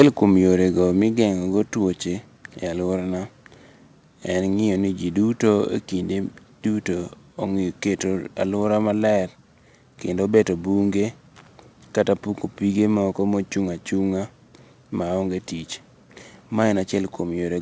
kuom yorego migengo'go tuoche e aluorana, en ngiyo ni ji duto e kinde duto oketo aluora maler kendo beto bunge kata puko pige moko ma ochung' achunga' maonge tich, ma en achiel kum yorego